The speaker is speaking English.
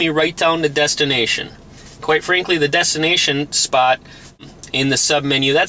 me right down to destination. Quite frankly, the destination spot in the submenu, that's